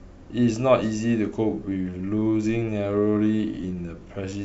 it's not easy to cope with losing narrowly in a